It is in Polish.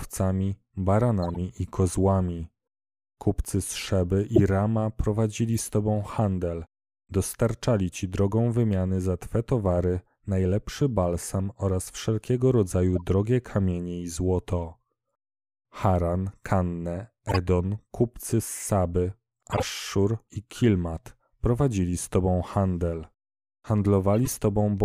owcami, baranami i kozłami. Kupcy z Szeby i Rama prowadzili z tobą handel, dostarczali ci drogą wymiany za twe towary najlepszy balsam oraz wszelkiego rodzaju drogie kamienie i złoto. Haran, Kanne, Edon, kupcy z Saby, Aszur i Kilmat prowadzili z tobą handel. Handlowali z tobą